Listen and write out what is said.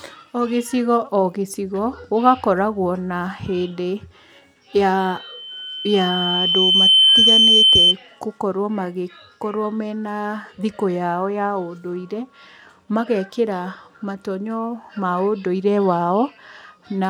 O gĩcigo o gĩcigo gũgakoragwo na hĩndĩ ya ya andũ matiganĩte gũkorwo magĩkorwo mena thikũ yao ya ũndũire, magekĩra matonyo ma ũndũire wao. Na